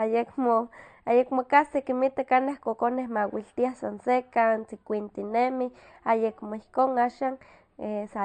ayakmo casi sekinmita kokoneh mawiltiah san sekan, tzikuintinemih, ayekmo ihkon axan